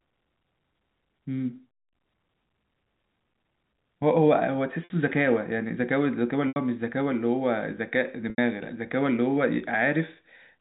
امم هو هو هو تحسه ذكاوه يعني ذكاوه ذكاوه اللي هو مش ذكاوه اللي هو ذكاء دماغ لا ذكاوه اللي هو ي- عارف